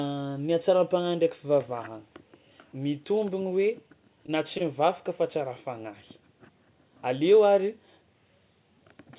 Ny hatsaram-pagnahy ndraiky fivavahagna, mitombono hoe na tsy mivavaka fa tsara fagnahy, aleo ary